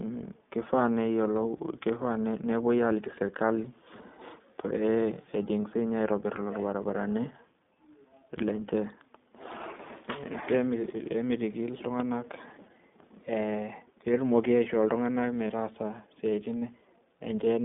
keisha nepuoi aaliki serkali pee etum aitobiraki ilbarabarani, pee etumoki aishoo iltung'anak isiatin enye